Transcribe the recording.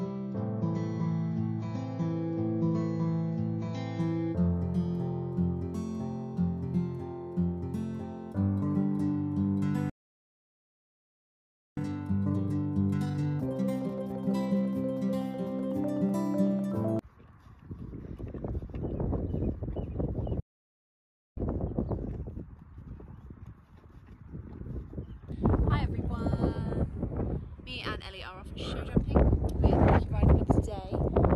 me and Ellie are off show jumping. We are thank you riding me today. We